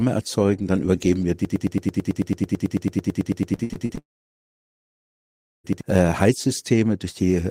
erzeugen, dann übergeben wir die äh, Heizsysteme, durch die